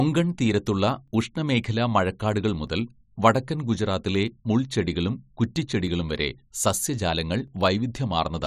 കൊങ്കൺ തീരത്തുള്ള ഉഷ്ണമേഖലാ മഴക്കാടുകൾ മുതൽ വടക്കൻ ഗുജറാത്തിലെ മുൾചെടികളും കുറ്റിച്ചെടികളും വരെ സസ്യജാലങ്ങൾ വൈവിധ്യമാർന്നതാണ്.